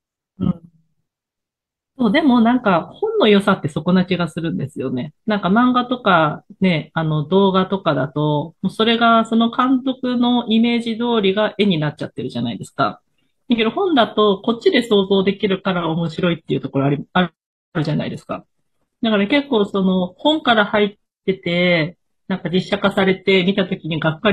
うん。そう、でもなんか本の良さってそこな気がするんですよね。なんか漫画とかね、あの動画とかだと、もうそれがその監督のイメージ通りが絵になっちゃってるじゃないですか。だけど本だとこっちで想像できるから面白いっていうところあり、あるあるじゃないですか。だから結構その本から入ってて、なんか実写化されて見た時にがっか